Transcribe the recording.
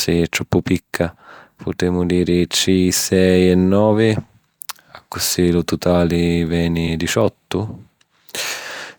è troppu picca. Putemu diri tri, sei e novi: accussì lu tutali veni dicidottu.